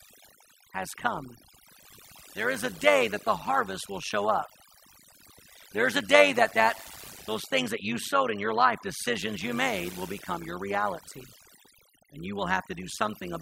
has come. There is a day that the harvest will show up. There's a day that, that those things that you sowed in your life, decisions you made, will become your reality. And you will have to do something